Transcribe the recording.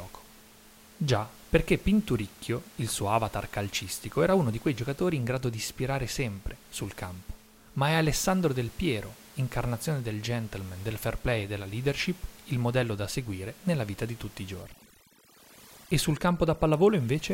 gioco. Già, perché Pinturicchio, il suo avatar calcistico, era uno di quei giocatori in grado di ispirare sempre sul campo. Ma è Alessandro Del Piero, incarnazione del gentleman, del fair play e della leadership, il modello da seguire nella vita di tutti i giorni. E sul campo da pallavolo, invece,